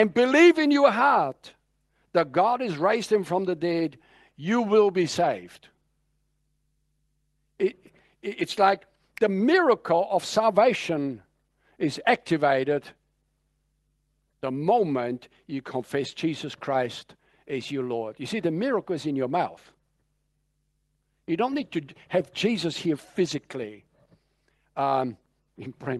and believe in your heart that God has raised him from the dead, you will be saved. It, it's like the miracle of salvation is activated the moment you confess Jesus Christ as your Lord. You see, the miracle is in your mouth. You don't need to have Jesus here physically. Um, bring,